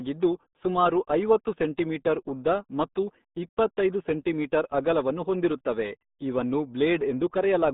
ಸುಮಾರು ಐವತ್ತು ಸೆಂಟಿಮೀಟರ್ ಉದ್ದ ಮತ್ತು ಇಪ್ಪತ್ತೈದು ಸೆಂಟಿಮೀಟರ್ ಅಗಲವನ್ನು ಹೊಂದಿರುತ್ತವೆ, ಇವನ್ನು ಬ್ಲೇಡ್ ಎಂದು